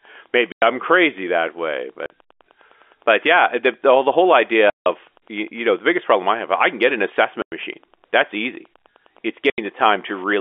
maybe I'm crazy that way, but but yeah, the, the, the whole idea of you, you know the biggest problem I have, I can get an assessment machine. That's easy. It's getting the time to really